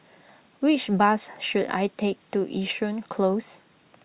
which bus should I take to Yishun Close